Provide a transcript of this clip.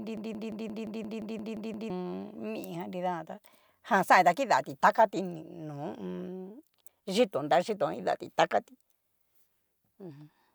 un. mijan nrida jan tá, jan xanti ta kidati takati xitón nrá xitón kidati takati.